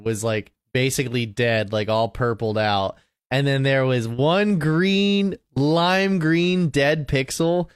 was like basically dead, like all purpled out, and then there was one green, lime green dead pixel